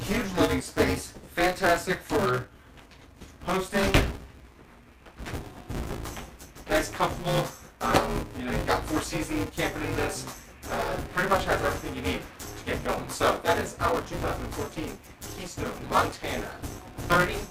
huge living space, fantastic for hosting. Nice, comfortable. Um, you know, you got four season camping in this. Uh, pretty much has everything you need to get going. So that is our 2014 Keystone Montana